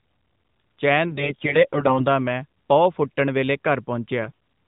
ਚੈਨ ਦੇ ਚਿੜੇ ਉਡਾਉਂਦਾ ਮੈਂ ਪਹੁ ਫੁਟਣ ਵੇਲੇ ਘਰ ਪਹੁੰਚਿਆ.